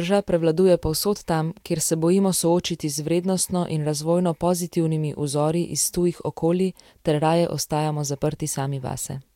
drža prevladuje povsod tam, kjer se bojimo soočiti z vrednostno in razvojno pozitivnimi vzori iz tujih okolij ter raje ostajamo zaprti sami vase.